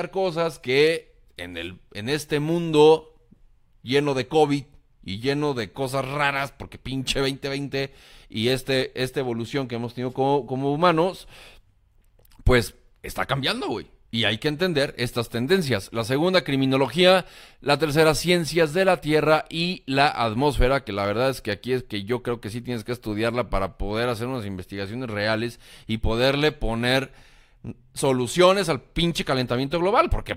cosas que en, el, en este mundo lleno de COVID y lleno de cosas raras, porque pinche 2020 y este, esta evolución que hemos tenido como, como humanos, pues está cambiando, güey. Y hay que entender estas tendencias. La segunda, criminología. La tercera, ciencias de la Tierra y la atmósfera, que la verdad es que aquí es que yo creo que sí tienes que estudiarla para poder hacer unas investigaciones reales y poderle poner soluciones al pinche calentamiento global, porque